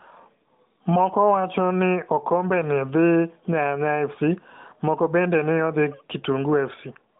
Moko wacho no okombe ni dhi nyanya fc moko bende ni odhi nkitungi fc.